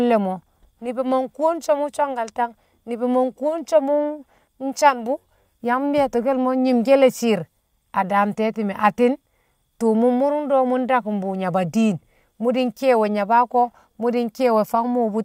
bṵlle̱ mo̱ ni̱bi̱ ma nkuwon so mṵ swang kaltang, ni̱bi̱ ma nkuwon so̱ mṵ swang kaltang. ni̱bi̱ ma nkuwon si̱ mṵ ngan bṵ yang mbi̱to̱ke̱l nyi̱mke̱le̱ shi̱i̱r a daam te̱ti̱me̱ attin tṵṵ mṵ mmṵrṵnde̱ mṵ mṵ ndakṵm bṵ nyaba diin. mṵ di̱ nki̱ye̱we̱ nyaba ko̱ mṵ di̱ ki̱ye̱we̱ fang mṵṵ